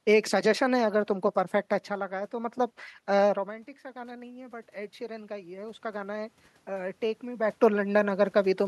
एक सजेशन है अगर तुमको परफेक्ट अच्छा लगा है तो मतलब रोमांटिक सा गाना नहीं है बट एड शीरन का ही है उसका गाना है take me back to London अगर कभी